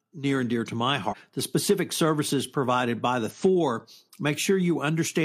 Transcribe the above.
near and dear to my the specific services provided by the four, make sure you understand